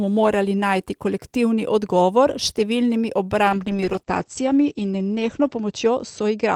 morali najti kolektivni odgovor s številnimi obrambnimi rotacijami in nenehno pomočjo soigralcev.